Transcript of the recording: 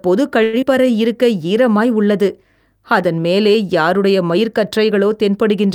பொதுக் கழிப்பறை இருக்கை ஈரமாய் உள்ளது. அதன் மேலே யாருடைய மயிற்கற்றைகளோ தென்படுகின்றன.